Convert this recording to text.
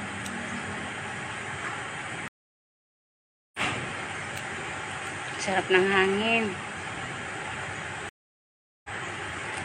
sarap ng hangin